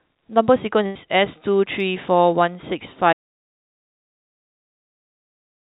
number sequence is S two three four one six five eighty